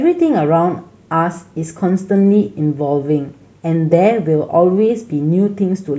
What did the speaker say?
everything around us is constantly evolving and there will always be new things to